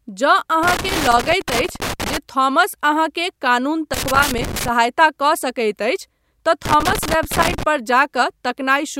जँ अहाँकेँ लगैत अछि जे थॉमस अहाँकेँ कानून तकबामे सहायता कऽ सकैत अछि तँ थॉमस वेबसाइट पर जा कऽ तकनाइ